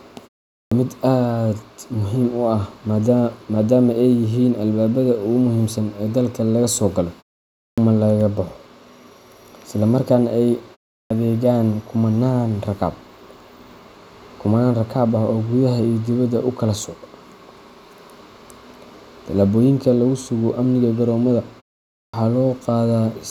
waa mid aad muhiim u ah maadaama ay yihiin albaabada ugu muhiimsan ee dalka laga soo galo ama laga baxo, isla markaana ay adeegaan kumannaan rakaab ah oo gudaha iyo dibedda u kala socda. Tallaabooyinka lagu sugo amniga garoomada waxaa loo qaadaa